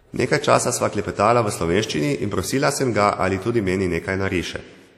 Nekaj časa sva klepetala v slovenščini in prosila sem ga, ali tudi meni nekaj nariše .